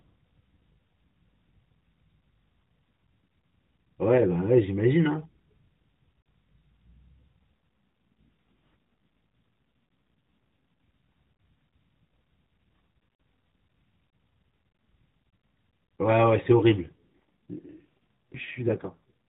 ouais, bah ouais, j'imagine. Hein. Ouais, ouais, c'est horrible. Je suis d'accord.